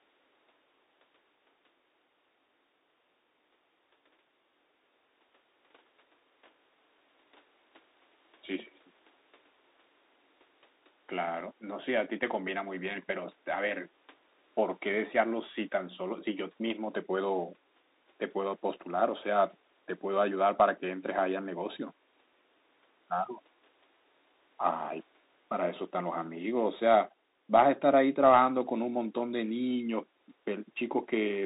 sí, sí, sí, claro. No sé, a ti te combina muy bien, pero a ver, ¿por qué desearlo si tan solo, si yo mismo te puedo, te puedo postular, o sea, te puedo ayudar para que entres ahí al negocio? Claro. Ay, para eso están los amigos, o sea, vas a estar ahí trabajando con un montón de niños, pe- chicos que